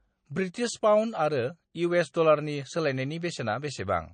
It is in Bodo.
ब्रिटिस पाउन्ड आरो ईउ.एस. डलारनि सोलायनायनि बेसेना बेसेबां?